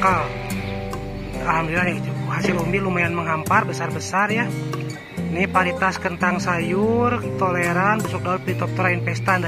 lokal. Alhamdulillah ya, hasil umbi lumayan menghampar besar-besar ya. Ini varietas kentang sayur toleran busuk daun Phytophthora infestan